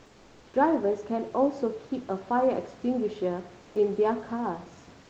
drivers can also keep a fire extinguisher in their cars